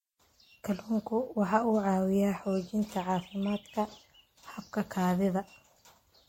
Kalluunku waxa uu caawiyaa xoojinta caafimaadka habka kaadida.